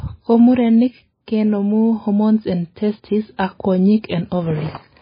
komurenik konemu hormones en testes ak kwonyik en ovaries